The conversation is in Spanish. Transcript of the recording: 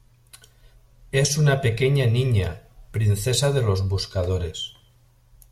Es una pequeña niña, princesa de los Buscadores.